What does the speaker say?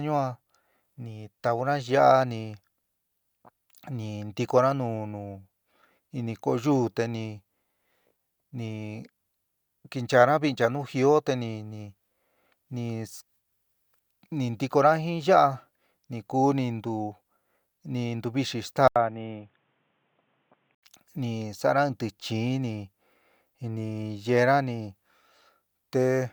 yuán taúná ya'a ni ni ntikoná nu nu ini koyúú te ni kenchana vincha nu jió te ni ntikoná jin yá'a ni kú ni ntu ni ntuvixi stáá ni ni sa'ana in tichiin ni ni yeéna ni te